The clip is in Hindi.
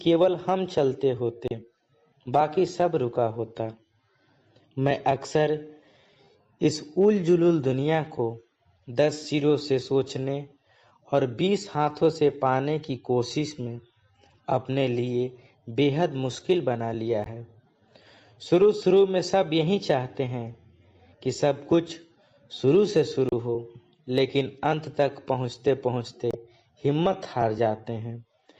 केवल हम चलते होते बाकी सब रुका होता मैं अक्सर इस उल जुलूल दुनिया को दस सिरों से सोचने और बीस हाथों से पाने की कोशिश में अपने लिए बेहद मुश्किल बना लिया है शुरू शुरू में सब यही चाहते हैं कि सब कुछ शुरू से शुरू हो लेकिन अंत तक पहुँचते पहुँचते हिम्मत हार जाते हैं